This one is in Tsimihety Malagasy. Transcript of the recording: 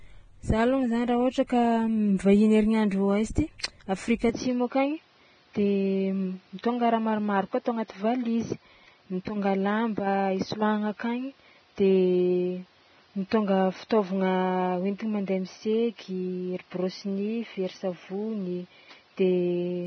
Za alôny zany raha ohatra ka mivahiny herignandro aizy ty Afrika Atsimo akagny de mitônga raha maromaro koa atao agnaty valizy, mitônga lamba isoloagna akagny de mitônga fitaovagna hoentiny mandeha misaiky, ery borosy nify, ery savony de